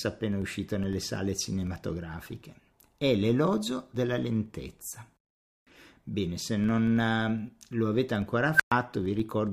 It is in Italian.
appena uscito nelle sale cinematografiche. È l'elogio della lentezza. Bene, se non eh, lo avete ancora fatto, vi ricordo